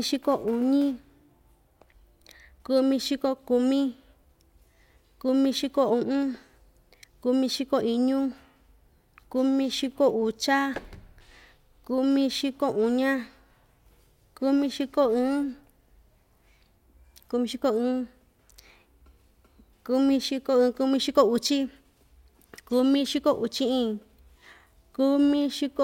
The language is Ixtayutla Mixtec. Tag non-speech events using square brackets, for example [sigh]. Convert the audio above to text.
Kumixiko uñi, [noise] kumixiko kumi, kumixiko u'un, kumixiko iñu, kumixiko ucha, kumixiko uña, kumixiko ɨɨn, kumixiko ɨɨn kumixiko ɨɨn, kumixiko uchi, kumixiko uchi iin, kumixiko